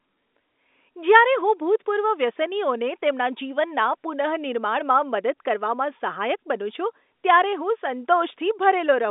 જ્યારે હું ભૂતપૂર્વ વ્યસનીઓને તેમના જીવનના પુનઃનિર્માણમાં મદદ કરવામાં સહાયક બનું છું, ત્યારે હું સંતોષથી ભરેલો